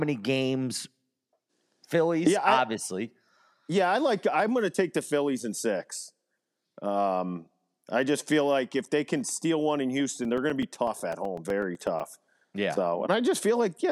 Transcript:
many games? Phillies, yeah, I, obviously. Yeah, I like. I'm going to take the Phillies in six. Um, I just feel like if they can steal one in Houston, they're going to be tough at home, very tough. Yeah. So, and I just feel like,